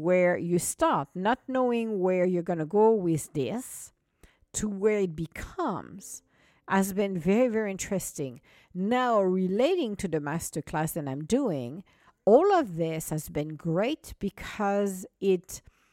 where you start, not knowing where you're going to go with this to where it becomes has been very, very interesting. Now, relating to the masterclass that I'm doing, all of this has been great because it